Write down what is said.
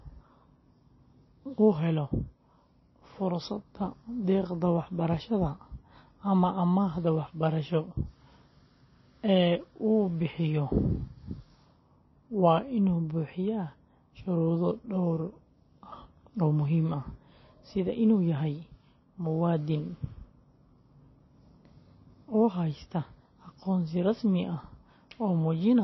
u helo fursadda deeqda waxbarasho ama amaahda waxbarasho ee uu bixiyo waa inuu buuxiyaa shuruudo dhowr ah oo muhiim ah, sida inuu yahay muwaadin oo haysta aqoonsi rasmi ah oo muujinaya